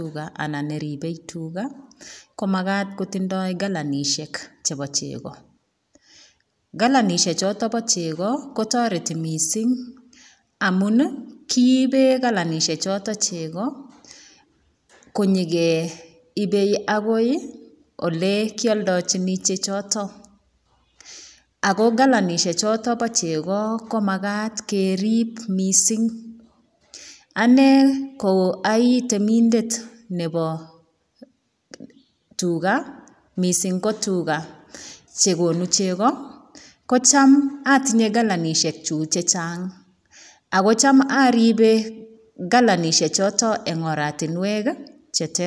tuga anan ne ribei tuga, komakat kotindoi kalanisiek chebo chego, kalanisie choto bo chego kotoreti mising amun ii, kiibe kalanisie choto chego, konyikeibei agoi ii ole kioldochini chechoto, ako kalanisie choto bo chego ko makat kerip mising, ane ko aitemindet nebo tuga, mising ko tuga che konu chego, kocham atinye kalanisiekchuk che chang, ako cham aribe kalanisiechoto eng oratinwek ii che